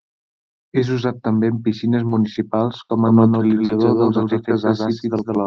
És usat també en piscines municipals com a neutralitzador dels efectes àcids del clor.